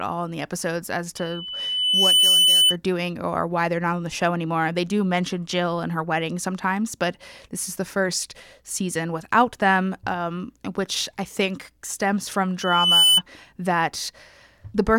all in the episodes as to what Jill and Derick are doing or why they're not on the show anymore. They do mention Jill and her wedding sometimes, but this is the first season without them, um, which I think stems from drama that the birth